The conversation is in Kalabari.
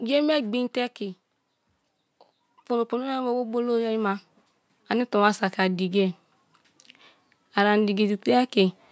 ye me gbin te ke pono pono ye me bu oḇolo ayi ma ame ton wa saki digie, ara ni digi digi te ke